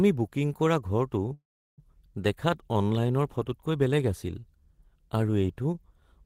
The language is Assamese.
আমি বুকিং কৰা ঘৰটো দেখাত অনলাইনৰ ফটোতকৈ বেলেগ আছিল আৰু এইটো